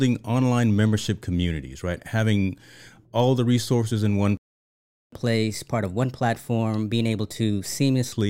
online membership communities, right? Having all the resources in one place, part of one platform, being able to seamlessly